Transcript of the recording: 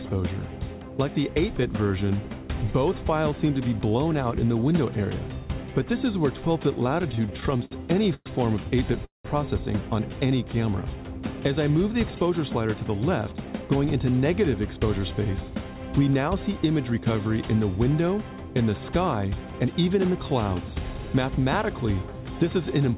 exposure. Like the 8-bit version, both files seem to be blown out in the window area. But this is where 12-bit latitude trumps any form of 8-bit processing on any camera. As I move the exposure slider to the left, going into negative exposure space, we now see image recovery in the window, in the sky, and even in the clouds. Mathematically, this is an